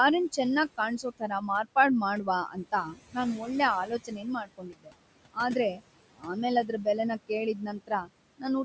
ಕಾರನ್ ಚೆನ್ನಾಗ್ ಕಾಣ್ಸೊ ತರ ಮಾರ್ಪಾಡು ಮಾಡ್ವ ಅಂತ ನಾನ್ ಒಳ್ಳೆ ಆಲೋಚನೆನ್ ಮಾಡ್ಕೊಂಡಿದ್ದೆ, ಆದ್ರೆ ಆಮೇಲ್ ಅದ್ರ ಬೆಲೆನ ಕೇಳಿದ್ ನಂತ್ರ, ನನ್